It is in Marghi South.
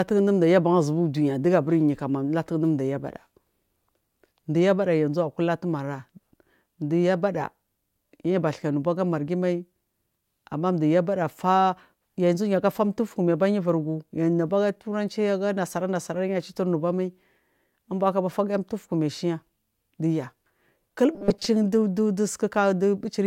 dindayaban azubu duniyah dugabur niwkam latundu dayabaɗa dayabada ya nauakur latun marra dayabaɗa yabas ka nuba dumargimai amma daya bada faau yanzu yaga faau mtukumi aban yuburgu yayuba ga turanci aga nasara nasara yacituga nubamai inbahakaba faahiya mtuku mi ashiya diyah kil buci du du duk